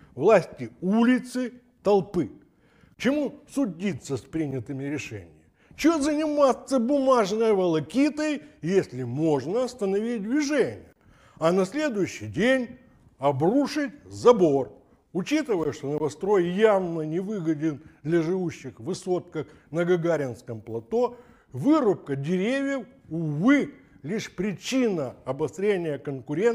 власти улицы, толпы. Чему судиться с принятыми решениями? Чего заниматься бумажной волокитой, если можно остановить движение? А на следующий день обрушить забор – Учитывая, что новострой явно не выгоден для живущих в высотках на Гагаринском плато, вырубка деревьев, увы, лишь причина обострения конкуренции